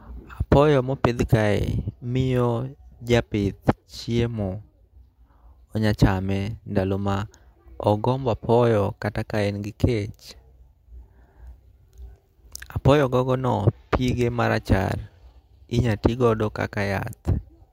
Apoyo mopidh kae miyo japith chiemo, onyachame ndalo ma ogombo apoyo kata ka en gi kech. Apoyo gogono pige marachar inya ti godo kaka yath